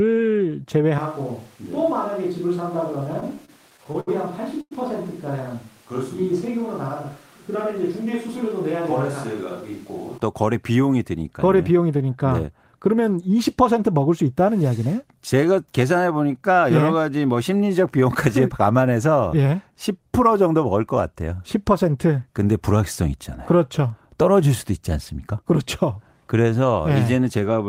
제외하고 네. 또 만약에 집을 산다 그러면 거의 한 80%가량 그렇습니다. 이 세금으로 나간다. 그다음에 이제 중개 수수료도 내야 되니까 거래세가 있고 또 거래 비용이 드니까 거래 비용이 드니까 네. 그러면 20% 먹을 수 있다는 이야기네. 제가 계산해 보니까 예. 여러 가지 뭐 심리적 비용까지 예. 감안해서 예. 10% 정도 먹을 것 같아요. 10%. 근데 불확실성이 있잖아요. 그렇죠. 떨어질 수도 있지 않습니까? 그렇죠. 그래서 예. 이제는 제가